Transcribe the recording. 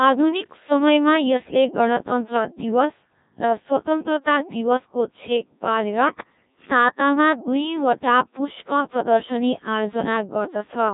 आधुनिक समयमा यसले गणतन्त्र दिवस र स्वतन्त्रता दिवसको छेक पारेर सातामा दुईवटा पुष्प प्रदर्शनी आयोजना गर्दछ।